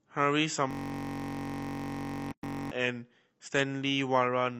Haresh and Stanley Warren